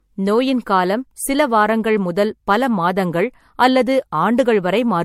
நோயின் காலம் சில வாரங்கள் முதல் பல மாதங்கள் அல்லது ஆண்டுகள் வரை